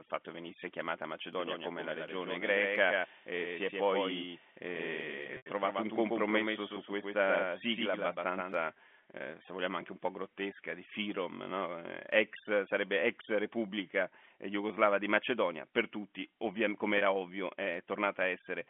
fatto che venisse chiamata Macedonia come la regione greca, eh, si è poi eh, trovato un compromesso su questa sigla abbastanza eh, se vogliamo anche un po' grottesca, di Firom, no? Eh, ex, sarebbe ex Repubblica Jugoslava di Macedonia, per tutti, ovvia, come era ovvio, è tornata a essere